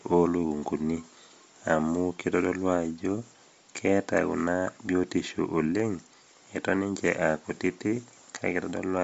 oo ilukunguni, amu keitodolu Kuna ajo keata ninche biotisho sidai oleng' ata aa kutitik kake eitadolu